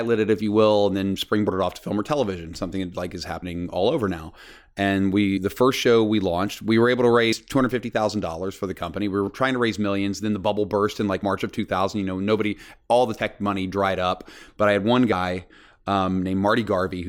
it, if you will, and then springboard it off to film or television, something like is happening all over now and we the first show we launched we were able to raise $250000 for the company we were trying to raise millions then the bubble burst in like march of 2000 you know nobody all the tech money dried up but i had one guy um, named Marty Garvey, who